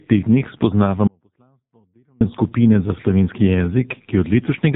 tednih spoznavamo skupine za slovenski jezik, ki od letošnjega